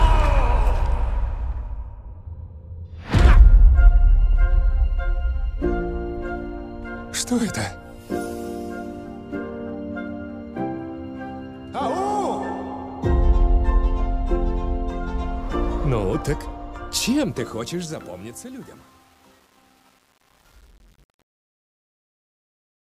Что это? Ну, так чем ты хочешь запомниться людям? Хм, к примеру,